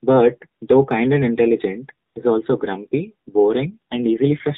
Bert, though kind and intelligent, is also grumpy, boring, and easily